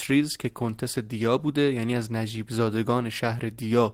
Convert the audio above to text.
که کنتس دیا بوده یعنی از نجیب زادگان شهر دیا